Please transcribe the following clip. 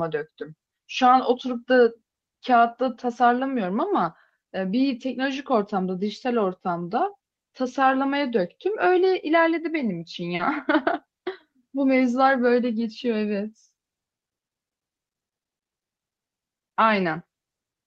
döktüm. Şu an oturup da kağıtta tasarlamıyorum ama e, bir teknolojik ortamda, dijital ortamda tasarlamaya döktüm. Öyle ilerledi benim için ya. Bu mevzular böyle geçiyor evet. Aynen.